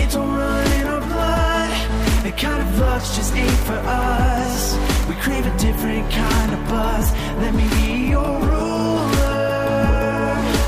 hearts just ain't for us We crave a different kind of buzz Let me be your ruler